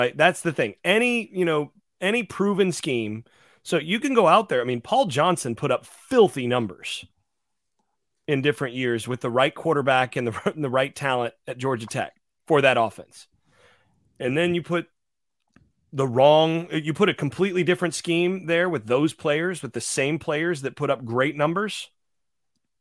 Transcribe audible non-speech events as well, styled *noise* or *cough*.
right? That's the thing. Any, you know, any proven scheme. So you can go out there. I mean, Paul Johnson put up filthy numbers in different years with the right quarterback and the, *laughs* and the right talent at Georgia Tech for that offense. And then you put the wrong, you put a completely different scheme there with those players, with the same players that put up great numbers,